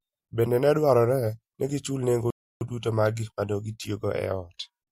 Bende ne dwarore ni gichul nengo duto mag gik ma ne itiyogo e ot.